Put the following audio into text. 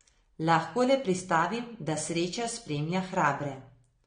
Lahko le pristavim, da sreča spremlja hrabre.